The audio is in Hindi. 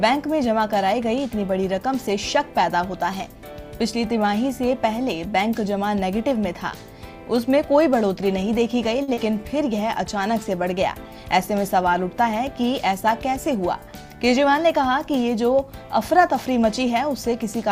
बैंक में जमा कराई गई इतनी बड़ी रकम से शक पैदा होता है पिछली तिमाही से पहले बैंक जमा नेगेटिव में था उसमें कोई बढ़ोतरी नहीं देखी गई लेकिन फिर यह अचानक से बढ़ गया ऐसे में सवाल उठता है कि ऐसा कैसे हुआ केजरीवाल ने कहा कि ये जो अफरा तफरी मची है उससे किसी